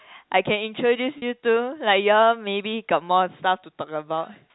I can introduce you too like you all maybe got more stuff to talk about